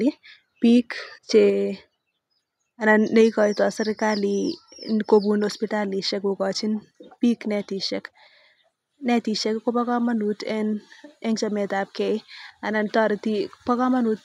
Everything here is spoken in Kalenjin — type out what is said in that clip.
bik che anan neikoitoi serikali kobut hospitalisyek kokochin bik netisyek, netisyek Kobo kamanut eng chametabken anan toreti bo kamanut